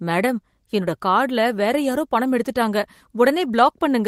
Madam, என்னோட கார்டுல வேற யாரோ பணம் எடுத்துட்டாங்க. உடனே பிளாக் பண்ணுங்க.